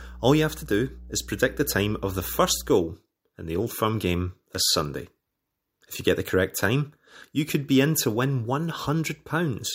all you have to do is predict the time of the first goal in the Old Firm game this Sunday if you get the correct time, you could be in to win £100.